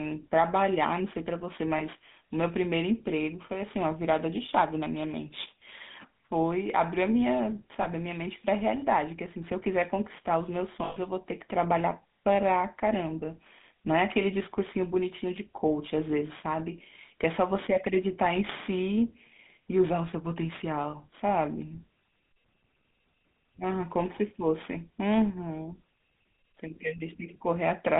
trabalhar, não sei pra você, mas o meu primeiro emprego foi, assim, uma virada de chave na minha mente. Foi, abriu a minha, sabe, a minha mente pra realidade, que, assim, se eu quiser conquistar os meus sonhos, eu vou ter que trabalhar pra caramba. Não é aquele discursinho bonitinho de coach, às vezes, sabe? Que é só você acreditar em si e usar o seu potencial, sabe? Ah, como se fosse. Uhum. Tem que- A gente tem que correr